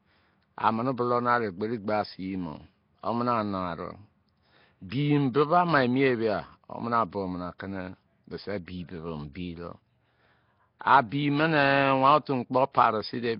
Amini bulou na be egberii gba siri mọ, ivomini ana dọ. Bii ni bịbị ama emie bia, iyomini a buo mo ni, aki nị bisi bibibi, mo̱ bi dọ. Abi mini wan-otu kpo paru sin de